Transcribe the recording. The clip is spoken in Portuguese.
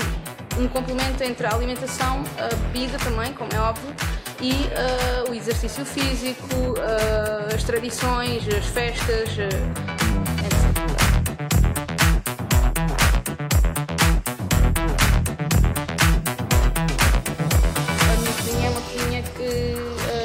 um, um, complemento entre a alimentação, a bebida também, como é óbvio, e uh, o exercício físico, uh, as tradições, as festas. Ah, a minha cozinha é uma cozinha que